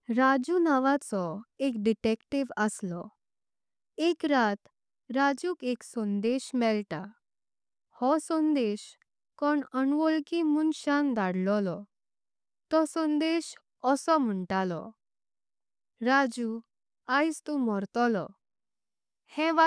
राजू नावाचो एक डिटेक्टिव असलो एक रात राजूक। एक संदेश मेला हो संदेश कोंण अवोळकी मोंसां धाडलो। तो संदेश असो म्होंटलो राजू आज तू मर्तोलो हें